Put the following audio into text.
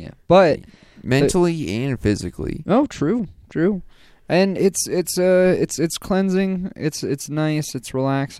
you, but mentally but, and physically. Oh, true, true. And it's it's uh it's it's cleansing. It's it's nice. It's relaxing.